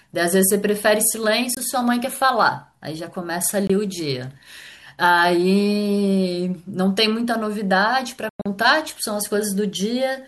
Daí às vezes você prefere silêncio, sua mãe quer falar. Aí já começa ali o dia. Aí não tem muita novidade para contar, tipo, são as coisas do dia.